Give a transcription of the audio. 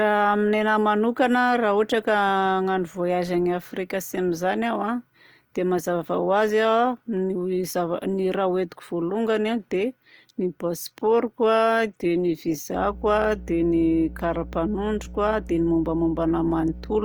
Raha amin'ny anahy manokana raha ohatra ka hagnano voyage agny Afrika Atsimo zany aho a, dia mazava ho azy a, ny zava- ny raha hoentiko vôlongany a dia ny pasipaoroko a, dia ny visaako a, dia ny karapanondroko a, di any mombamomba anahy manontolo